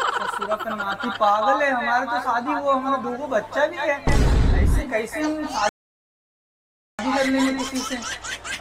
ससुरा अच्छा, तो पागल है हमारा तो शादी वो हमारा दो बच्चा भी है ऐसे कैसे हम शादी कर लेंगे किसी से